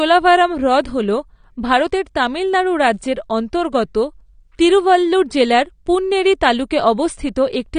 চোলাভরম হ্রদ হল ভারতের তামিলনাড়ু রাজ্যের অন্তর্গত তিরুভাল্লুর জেলার পুন্নেরি তালুকে অবস্থিত একটি